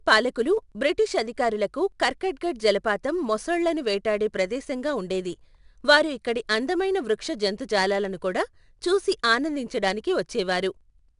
పాలకులు, బ్రిటిష్ అధికారులకు కర్కట్గఢ్ జలపాతం మొసళ్ళను వేటాడే ప్రదేశంగా ఉండేది, వారు ఇక్కడి అందమైన వృక్ష జంతుజాలాలను కూడా, చూసి ఆనందించడానికి వచ్చేవారు.